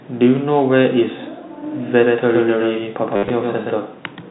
Do YOU know Where IS Veterinary Public Health Centre